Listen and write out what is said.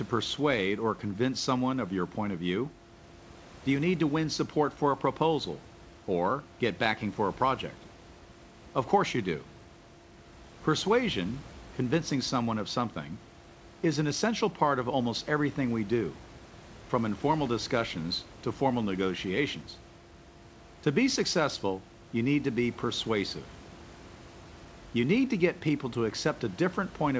to persuade or convince someone of your point of view? Do you need to win support for a proposal or get backing for a project? Of course you do. Persuasion, convincing someone of something, is an essential part of almost everything we do, from informal discussions to formal negotiations. To be successful, you need to be persuasive. You need to get people to accept a different point